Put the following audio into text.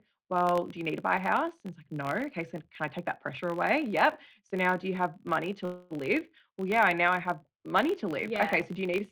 well, do you need to buy a house? And it's like, no. Okay, so can I take that pressure away? Yep. So now do you have money to live? Well, yeah, now I have money to live. Yeah. Okay, so do you need to